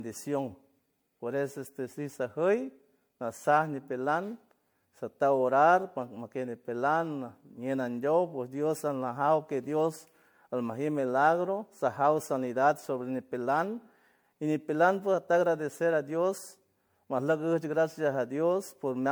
bendición pores es is ajius nasa nipelan sataur orar pornoquier nipelana ñienandoy bosandios sandajauque que dios almajir milagro sajaus sonidat sornipelaur ne ni pelaudouta agradecer a dios mas lot luye gracias adios